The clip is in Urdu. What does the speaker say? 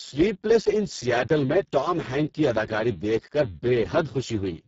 سلیپ لیس اِن سیئٹل میں ٹام ہینک کی اداکاری دیکھ کر بے حد خوشی ہوئی۔